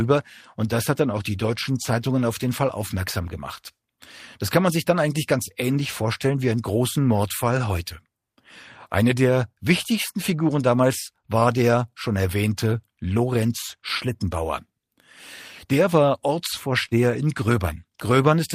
darüber und das hat dann auch die deutschen Zeitungen auf den Fall aufmerksam gemacht. Das kann man sich dann eigentlich ganz ähnlich vorstellen wie einen großen Mordfall heute. Eine der wichtigsten Figuren damals war der schon erwähnte Lorenz Schlittenbauer. Der war Ortsvorsteher in Gröbern. Gröbern ist